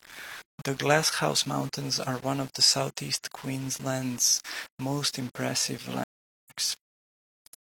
The Glass House Mountains are one of southeast Queensland's most impressive landmarks.